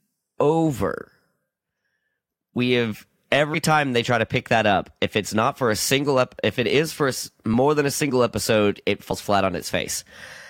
over. We have every time they try to pick that up, if it's not for a single up, ep- if it is for more than a single episode, it falls flat on its face.